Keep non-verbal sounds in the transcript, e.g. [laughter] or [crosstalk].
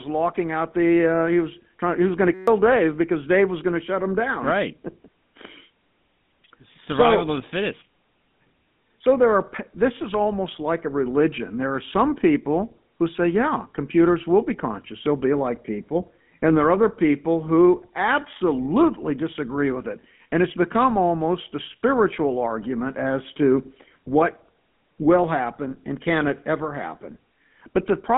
was locking out the. Uh, he was trying. He was going to kill Dave because Dave was going to shut him down. Right. [laughs] Survival so, of the fittest. So there are. This is almost like a religion. There are some people who say, "Yeah, computers will be conscious. They'll be like people." And there are other people who absolutely disagree with it. And it's become almost a spiritual argument as to what will happen and can it ever happen. But the